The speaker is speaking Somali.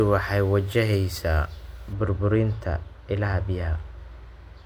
waxay wajaheysaa burburinta ilaha biyaha.